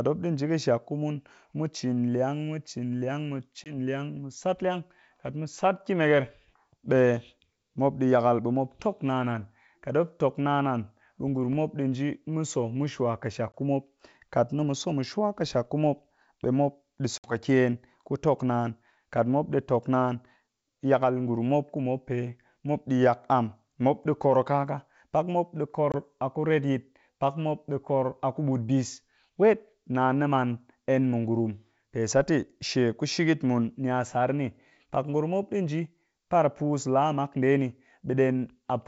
mop ɗi nji ƙɨshak ku mun, mu cin lyang mu cin lyang mu cin lyang mu sat lyang kat mu sat ki meger ɓe mop ɗi yakal ɓe mop tok naan an kat mop tok naan an ɓe ngurum mop ɗi nji mu so mu shwa ƙɨshak ku mop, kat ni mu so mu shwa ƙɨshak ku mop, ɓe mop ɗi so kakyen ku tok naan, kat mop ɗi tok naan ɓe yakal ngurum mop ku mop pe, mop ɗi yak am mop ɗi kor kaa ka. Pak mop di kor a ku retyit, pak mop ɗii kor a ku ɓut bis wet naan ni maan en mu ngurum pe sat te she ku shigit mun a yi sar ni. pak ku ngurum mop ɗi nji yi puus laa mak ndee ni ɓe ɗen a